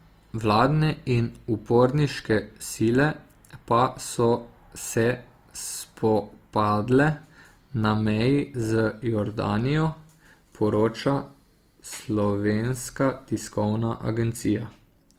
Vladne in uporniške sile pa so se spopadle na meji z Jordanijo, poroča Slovenska tiskovna agencija.